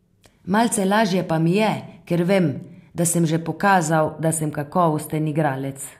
Malce lažje pa mi je, ker vem, da sem že pokazal, da sem kakovosten igralec.